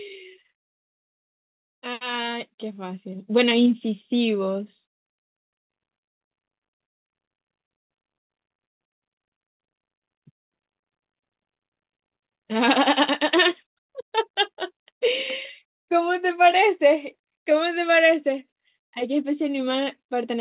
Ah, qué fácil. Bueno, incisivos. ¿Cómo te parece? ¿Cómo te parece? ¿A qué especie animal pertenecemos